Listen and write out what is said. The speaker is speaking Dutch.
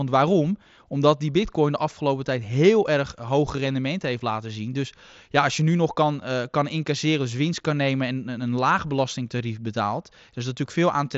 Want waarom? Omdat die bitcoin de afgelopen tijd heel erg hoge rendement heeft laten zien. Dus ja, als je nu nog kan, eh, kan incasseren, dus winst kan nemen en een, een laag belastingtarief betaalt. Dat is natuurlijk veel